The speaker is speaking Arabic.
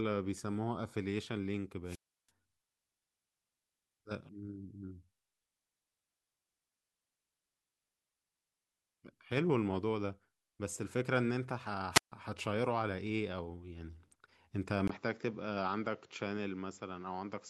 اللي بيسموه افيليشن لينك باين لا، مم. حلو الموضوع ده بس الفكرة ان انت ح- ح- هتشيره على ايه او يعني انت محتاج تبقى عندك تشانل مثلا او عندك